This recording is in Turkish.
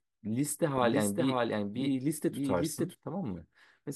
liste hali yani bir bir liste tutarsın tamam mı? Mesela